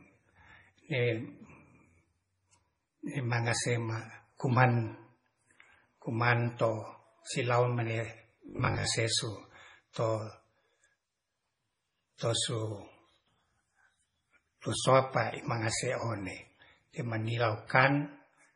mangase ma kuman. kuman to silaun malie magase su to-to su tosuapa mangase one ne manilau kan